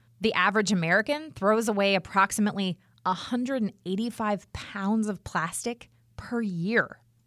The average American throws away approximately 185 pounds of plastic per year.